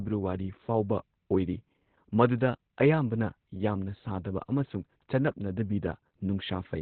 February ꯐꯥꯎꯕ ꯑꯣꯏꯔꯤ ꯃꯗꯨꯗ ꯑꯌꯥꯝꯕꯅ ꯌꯥꯝꯅ ꯁꯥꯗꯕ ꯑꯃꯁꯨꯡ ꯆꯅꯞꯅꯗꯕꯤꯗ ꯅꯨꯡꯁꯥ ꯐꯩ꯫